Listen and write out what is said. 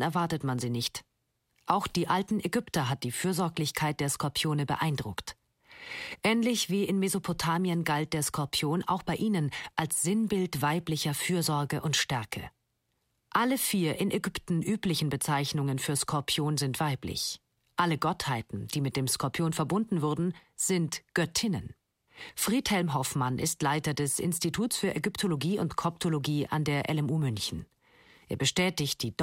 erwartet man sie nicht. Auch die alten Ägypter hat die Fürsorglichkeit der Skorpione beeindruckt. Ähnlich wie in Mesopotamien galt der Skorpion auch bei ihnen als Sinnbild weiblicher Fürsorge und Stärke. Alle vier in Ägypten üblichen Bezeichnungen für Skorpion sind weiblich. Alle Gottheiten, die mit dem Skorpion verbunden wurden, sind Göttinnen. Friedhelm Hoffmann ist Leiter des Instituts für Ägyptologie und Koptologie an der LMU München. Er bestätigt die